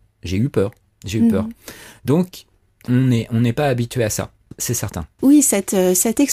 j'ai eu peur. J'ai eu mhm. peur. Donc, on n'est pas habitué à ça. C'est certain. Oui, cette, euh,